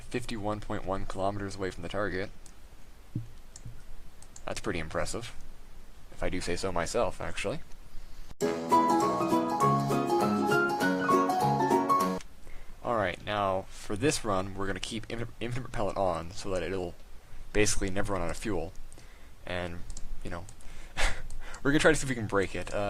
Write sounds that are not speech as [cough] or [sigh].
it to 51.1 kilometers away from the target. That's pretty impressive. If I do say so myself, actually. Alright, now for this run, we're going to keep infinite propellant on so that it'll basically never run out of fuel. And, you know, [laughs] we're going to try to see if we can break it. Uh,